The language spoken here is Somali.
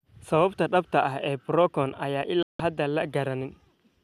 Sababta dhabta ah ee burokan ayaan ilaa hadda la garanayn.